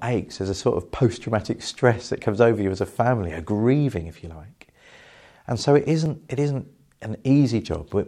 aches as a sort of post traumatic stress that comes over you as a family, a grieving, if you like. And so it isn't, it isn't an easy job. We,